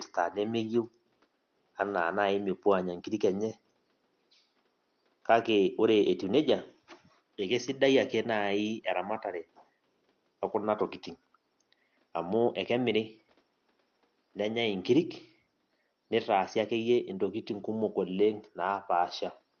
nemeyiou, enaa naai mepuo aanya inkirik enye, kake wore etiu nejia, ekesidai ake naai eramatare oo kuna tokitin, amu ekemirri, nenyai inkirik, nitaasi akeyie intokitin kumok oleng' naapaasha.